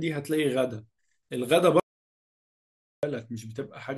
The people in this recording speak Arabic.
دي هتلاقي غدا الغدا برضو بالك مش بتبقى حاجه